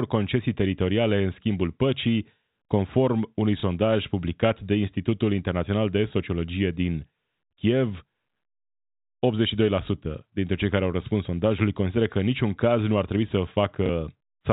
concesii teritoriale în schimbul păcii, conform unui sondaj publicat de Institutul Internațional de Sociologie din Kiev. 82% dintre cei care au răspuns sondajului consideră că în niciun caz nu ar trebui să facă